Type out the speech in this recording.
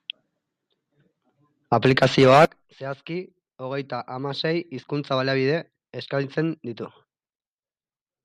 Aplikazioak, zehazki, hogeita hamasei hizkuntza-baliabide eskaintzen ditu.